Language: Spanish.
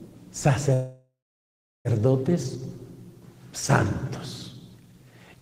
sacerdotes santos.